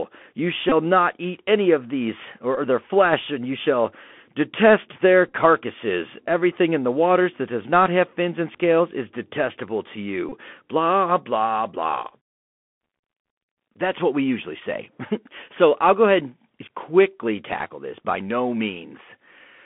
You shall not eat any of these or their flesh, and you shall detest their carcasses. Everything in the waters that does not have fins and scales is detestable to you. Blah, blah, blah. That's what we usually say. so I'll go ahead and quickly tackle this. By no means